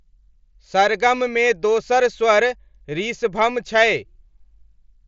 सरगममे दोसर स्वर ऋषभम छै।